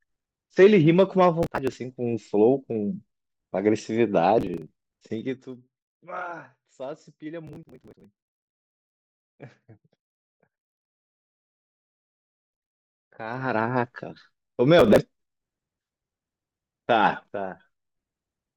se ele rima com uma vontade, assim, com um flow, com uma agressividade, assim, que tu, ah, só se pilha muito, muito, muito, muito. Caraca. Ô, meu, deve. Tá, tá.